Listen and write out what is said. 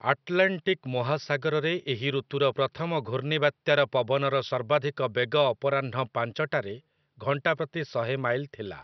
Atlantic ମହାସାଗରରେ ଏହି ଋତୁର ପ୍ରଥମ ଘୂର୍ଣ୍ଣିବାତ୍ୟାର ପବନର ସର୍ବାଧିକ ବେଗ ଅପରାହ୍ନ ପାଞ୍ଚଟାରେ ଘଣ୍ଟାପ୍ରତି ଶହେ ମାଇଲ୍ ଥିଲା ।